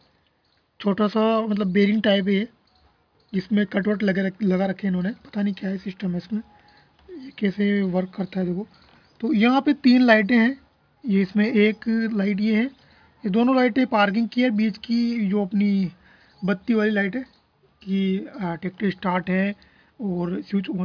छोटा सा मतलब बेरिंग टाइप है ये जिसमें कटवट लगे रख, लगा रखे इन्होंने पता नहीं क्या है सिस्टम है इसमें ये कैसे वर्क करता है देखो तो यहाँ पे तीन लाइटें हैं ये इसमें एक लाइट ये है ये दोनों लाइटें पार्किंग की है बीच की जो अपनी बत्ती वाली लाइट है कि ट्रैक्टर स्टार्ट है और स्विच